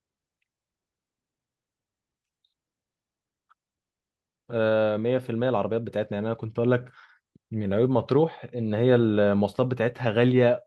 آه 100% العربيات بتاعتنا يعني انا كنت اقول لك من عيوب مطروح ان هي المواصلات بتاعتها غاليه